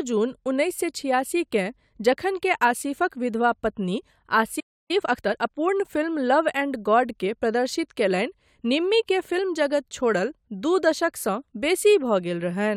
जून उनैस सए छियासी केँ जखन के आसिफक विधवा पत्नी आसिफ अख्तर अपूर्ण फिल्म लव एण्ड गॉडके प्रदर्शित कयलनि, निम्मीकेँ फिल्म जगत छोड़ल दू दशकसँ बेसी भऽ गेल रहनि।